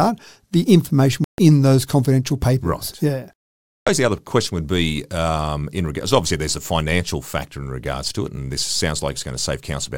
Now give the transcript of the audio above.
the information within those confidential papers. Right. suppose the other question would be um, in regards. Obviously, there's a financial factor in regards to it, and this sounds like it's going to save counsellors